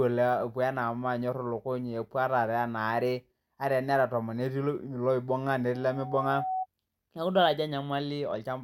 neepuo anaa manyorr ilukuny epopuo anaa maare ata teneraa tomon netii iloibung'a netii ilemeibung'a neeku idol ajo enyamali olchamba